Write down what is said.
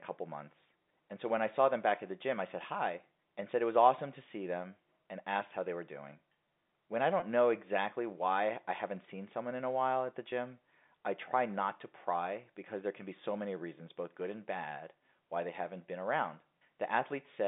couple months, and so when I saw them back at the gym, I said hi and said it was awesome to see them and asked how they were doing when I don't know exactly why I haven't seen someone in a while at the gym, I try not to pry because there can be so many reasons, both good and bad, why they haven't been around. The athlete